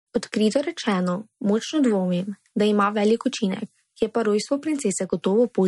Odkrito rečeno, močno dvomim, da ima velik učinek, je pa rojstvo princese gotovo